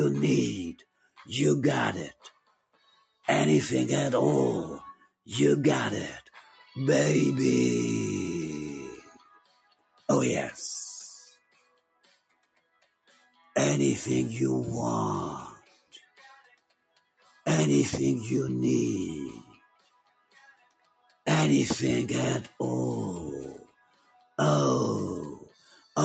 need, you got it. Anything at all, you got it. Baby. Oh, yes. Anything you want, anything you need, anything at all. Oh,